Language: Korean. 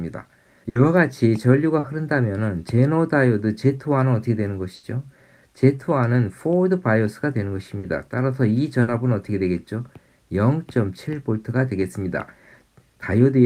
이와 같이 전류가 흐른다면 제노 다이오드 Z1은 어떻게 되는 것이죠? Z1은 포워드 바이오스가 되는 것입니다. 따라서 이 전압은 어떻게 되겠죠? 0.7V가 되겠습니다. 다이오드의